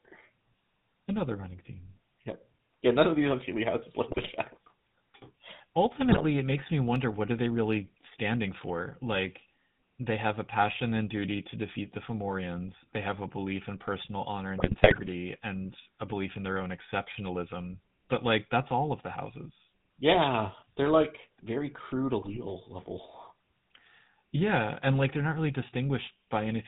Another running theme. Yep. Yeah, none of these unseelie houses like the shadow. Ultimately, it makes me wonder what are they really standing for? Like, they have a passion and duty to defeat the Fomorians. They have a belief in personal honor and integrity and a belief in their own exceptionalism. But, like, that's all of the houses. Yeah, they're like very crude Ailil level. Yeah, and like they're not really distinguished by anything